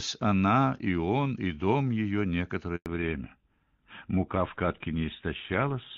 она, и он, и дом ее некоторое время. Мука в катке не истощалась,